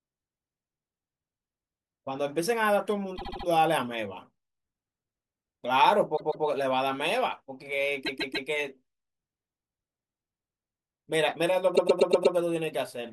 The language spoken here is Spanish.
Cuando empiecen a dar todo el mundo a darle ameba, claro, porque le va a dar ameba, porque que, que- mira, mira lo que tú tienes que hacer,